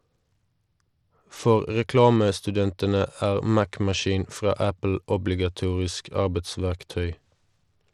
For reklamestudentene er Mac-maskin fra Apple obligatorisk arbeidsverktøy.